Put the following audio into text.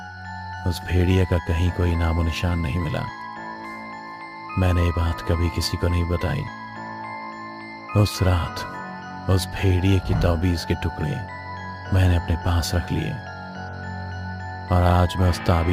उस भेड़िया का कहीं कोई नामो निशान नहीं मिला मैंने ये बात कभी किसी को नहीं बताई उस रात उस भेड़िए की ताबीज़ के टुकड़े मैंने अपने पास रख लिए और आज मैं उस ताबीज़